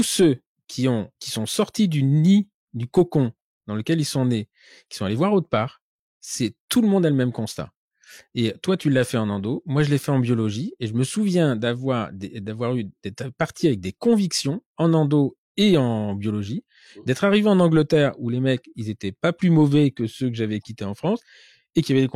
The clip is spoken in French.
ceux qui, ont, qui sont sortis du nid, du cocon dans lequel ils sont nés, qui sont allés voir autre part, c'est tout le monde a le même constat. Et toi, tu l'as fait en endo, moi je l'ai fait en biologie, et je me souviens d'avoir d'avoir eu d'être parti avec des convictions en endo et en biologie, mmh. d'être arrivé en Angleterre où les mecs, ils étaient pas plus mauvais que ceux que j'avais quittés en France, et qui avaient des